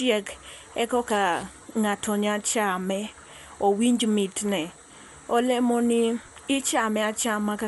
ekoka ng'ato nya chame owinj mitne. Olemo ni ichame achame